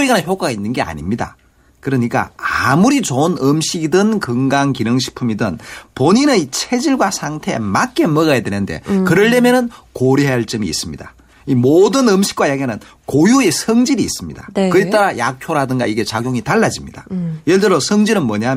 효과가 있는 게 아닙니다. 그러니까 아무리 좋은 음식이든 건강 기능식품이든 본인의 체질과 상태에 맞게 먹어야 되는데 음. 그러려면은 고려해야 할 점이 있습니다. 이 모든 음식과 약에는 고유의 성질이 있습니다. 네. 그에 따라 약효라든가 이게 작용이 달라집니다. 음. 예를 들어 성질은 뭐냐면요.